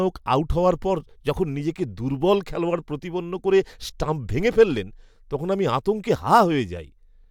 Out হওয়ার পর যখন নিজেকে দুর্বল খেলোয়াড় প্রতিপন্ন করে স্টাম্প ভেঙে ফেললেন, তখন আমি আতঙ্কে হাঁ হয়ে যাই!